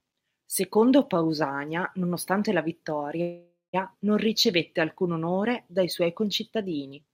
Secondo Pausania nonostante la vittoria, non ricevette alcun onore dai suoi concittadini.